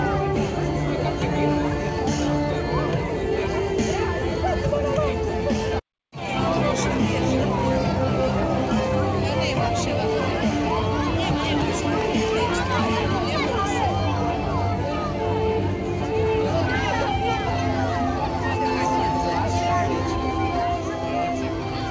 Maria.